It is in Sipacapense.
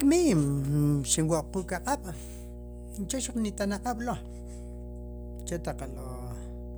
miy mi sin woqul aqab' uche' ni tan aq'ab' lo uche' taq a lo